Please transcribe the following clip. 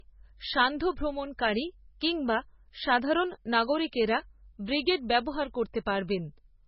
সান্ধ্যভ্রমণকারী কিংবা সাধারণ নাগরিকেরা ব্রিগেড ব্যবহার করতে পারবেন